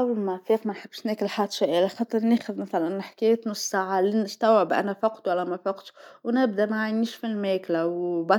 أول ما فيق محبش ناكل حتى شى خاطر ناخد مثلا حكاية نص ساعه لنستوعب أنا فقت ولا ما فقت ونبدا ما عنديش في الماكلة وبطني